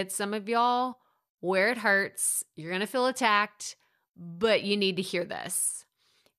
some of y'all where it hurts. You're going to feel attacked, but you need to hear this.